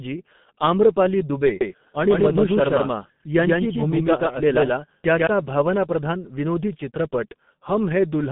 रोजी, आम्रपाली दुबे आणि मधु शर्मा यांची भूमिका असलेला त्याचा भावनाप्रधान विनोदी चित्रपट हम हैं दुल्हा